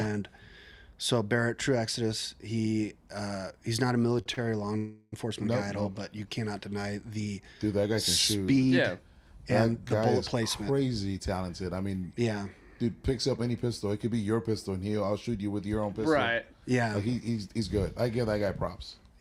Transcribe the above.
And so Barrett, true Exodus, he uh, he's not a military law enforcement nope, guy at all, but you cannot deny the dude that guy can speed shoot. Yeah. and that the bullet placement. Crazy talented. I mean, yeah, dude picks up any pistol. It could be your pistol, and he'll I'll shoot you with your own pistol. Right. Yeah. Like he, he's he's good. I give that guy props.